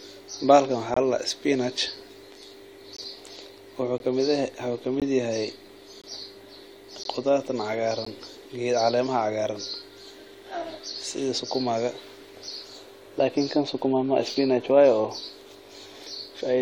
Bahalkan waxa ladah spinach wuxu kamid yahay qudartan cagaran iyo caleymaha cagran sidi sukumaga lakini kan sukuma maha spinach wayo oo faido